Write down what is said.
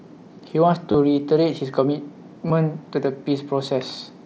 he wants to reiterate his commitment to the peace process